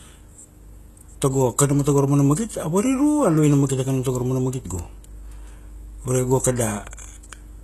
Tago, kanama tago ra mana magit, a variru a ngala na magit a kanama tago ra mana magit go. Ure go kada,